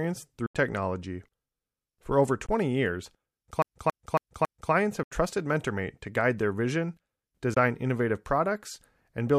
through technology. For over 20 years, clients have trusted MentorMate to guide their vision, design innovative products, and build